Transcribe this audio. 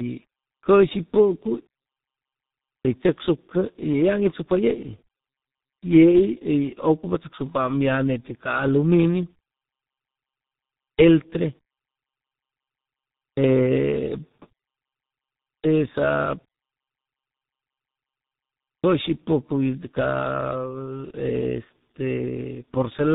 cʉshi pʉcuy hʉy tzʉcsucʉ y hʉy aŋitsucpa yei yei ʉcupachʉcsucpam ya nete ca aluminiu, peltre ee tesa cʉshi pʉcuy ca este porselana